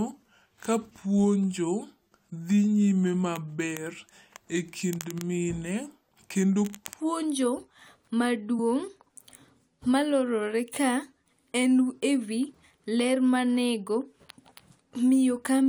ka puonjo dhi nyime maber e kind mine kendo puonjo maduong' malorore ka en e wi ler manego miyo ka